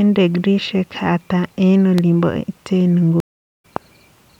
dekriishek hata eng olin bo Iten nguno